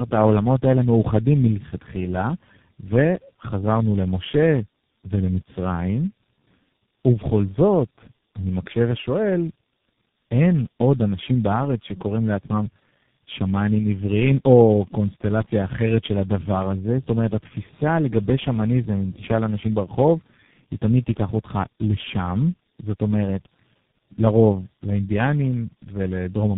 העולמות האלה מאוחדים מלכתחילה, וחזרנו למשה ולמצרים, ובכל זאת, אני מקשה ושואל, אין עוד אנשים בארץ שקוראים לעצמם שמנים עבריים, או קונסטלציה אחרת של הדבר הזה. זאת אומרת, התפיסה לגבי שמניזם, אם תשאל אנשים ברחוב, היא תמיד תיקח אותך לשם. זאת אומרת, לרוב לאינדיאנים ולדרום